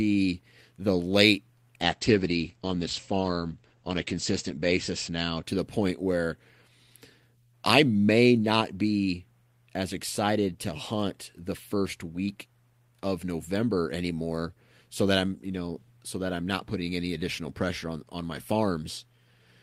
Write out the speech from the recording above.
see the late activity on this farm on a consistent basis now to the point where I may not be as excited to hunt the first week of November anymore so that I'm you know so that I'm not putting any additional pressure on on my farms